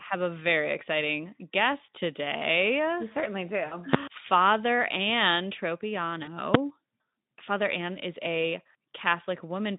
have a very exciting guest today. We certainly do. Father Anne Tropeano. Father Anne is a Catholic woman